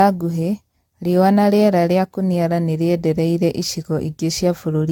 nguhĩ riũa na rĩera rĩa kũniara nĩrĩendereire icigo ingĩ cia bũrũri